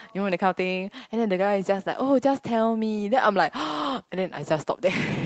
you know that kind of thing and then the guy just like oh just tell me then I'm like then I just stop there